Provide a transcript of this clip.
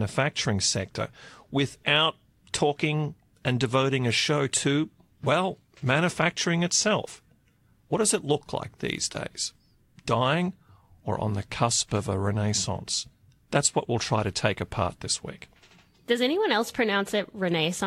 manufacturing sector without talking and devoting a show to, well, manufacturing itself. What does it look like these days? Dying or on the cusp of a renaissance? That's what we'll try to take apart this week. Does anyone else pronounce it renaissance